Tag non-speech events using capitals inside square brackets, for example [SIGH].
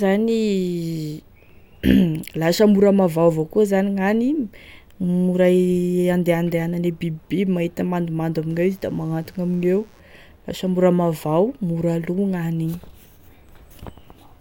zany [NOISE] lasa mora mavao avao koa zany gn'hany mora andehandehanane bibibiby, mahita mandomando amigneo izy da magnantogny amigneo, lasa mora mavao, mora lo gn'hany igny.